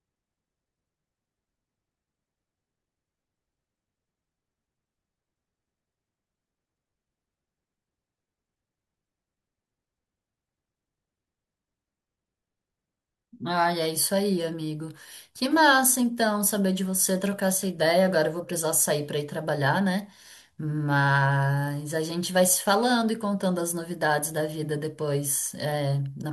Ah, é isso aí, amigo. Que massa, então, saber de você, trocar essa ideia. Agora eu vou precisar sair para ir trabalhar, né? Mas a gente vai se falando e contando as novidades da vida depois, é, na